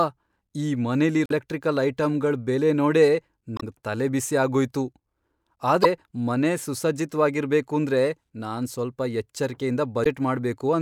ಈ ಮನೆಲಿರೋ ಎಲೆಕ್ಟ್ರಿಕಲ್ ಐಟಂಗಳ್ ಬೆಲೆ ನೋಡೇ ನಂಗ್ ತಲೆಬಿಸಿ ಆಗೋಯ್ತು! ಆದ್ರೆ ಮನೆ ಸುಸಜ್ಜಿತ್ವಾಗಿರ್ಬೇಕೂಂದ್ರೆ ನಾನ್ ಸ್ವಲ್ಪ ಎಚ್ಚರ್ಕೆಯಿಂದ ಬಜೆಟ್ ಮಾಡ್ಬೇಕು